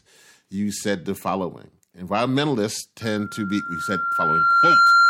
you said the following: Environmentalists tend to be. We said following quote: